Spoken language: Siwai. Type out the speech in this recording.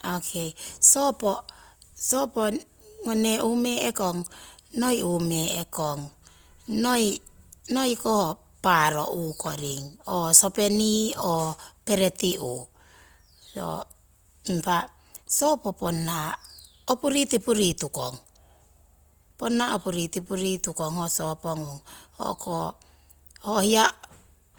okei sopo nee uume'kong, noi uume'ekong, noi ho paaro uukoring oo sosopeni oo pereti uu. Impa sopo ponna opuritipuri tukong. Ponna opuritipuri tukong ho sopo ngung o'ko ho hiya